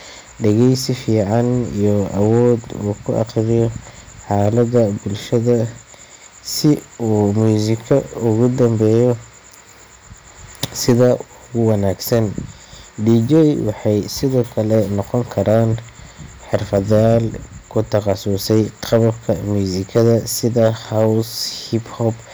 dhegeysi fiican iyo awood uu ku akhriyo xaaladda bulshada si uu muusigga ugu habeeyo sida ugu wanaagsan. DJ waxay sidoo kale noqon karaan xirfadlayaal ku takhasusay qaababka muusikada sida house, hip hop,